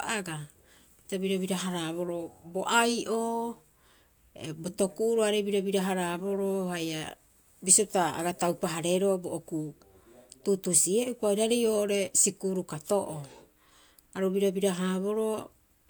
agaa, pita birabira- haraboroo, bo ai'oo, ai bo toku'uro aarei birabira- haraaboro haia, bisio pita aga taupa- hareero bo okuu tuutuusie'upa oiraarei oo'ore sikuuru kato'oo. Aru birabira- haaboroo